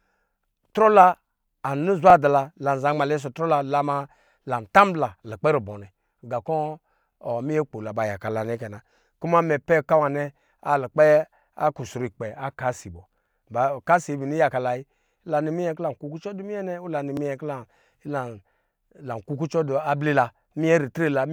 tvɔ la auzwa dula, lan za nmalɛ ɔsɔ tvɔla lama lantambla lukpɛ rubɔ nɛ rqankɔ minyɛ kpola nɛ ba yaka lanɛ kɛ na mɛ pɛ ka nwa nɛ kɛ na mɛ pɛ ka nwa nɛ adu lukpɛ akusrukpɛ akasi bɔ ka si a bini yaka ila kukucɔ di ablila minyɛ ritre la